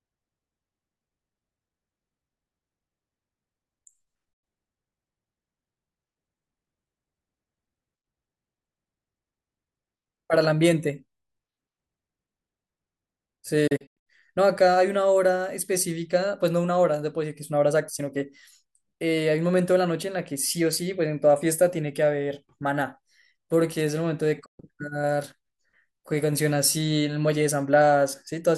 Para el ambiente. Sí. No, acá hay una hora específica, pues no una hora, no se puede decir que es una hora exacta, sino que eh, hay un momento de la noche en la que sí o sí, pues en toda fiesta tiene que haber maná, porque es el momento de colocar qué canción así, el Muelle de San Blas, sí, todas